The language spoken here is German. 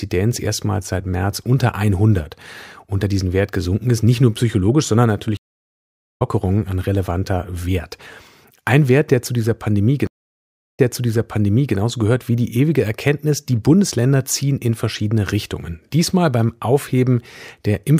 Inzidenz erstmals seit März unter 100 unter diesen Wert gesunken ist. Nicht nur psychologisch, sondern natürlich Lockerungen ein relevanter Wert. Ein Wert, der zu dieser Pandemie genauso gehört wie die ewige Erkenntnis, die Bundesländer ziehen in verschiedene Richtungen. Diesmal beim Aufheben der